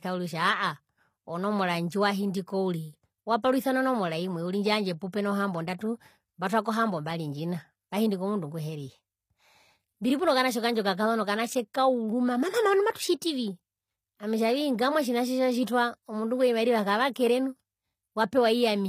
uriri kokutja aahaa onomora ndjiwahindiko uriri waparwisa nonomera imwe indjo yandje pupeno hambondatu mbatwako hambombari ndjina mbahindi komundu nguheriye mbiri puno kanatje kandje okakazona okanatje kauruma mama nambano matutjitivi ami etjavi ngamwa tjina tjitjatjitwa omundu ovimariva kavakere nu wapewa iyami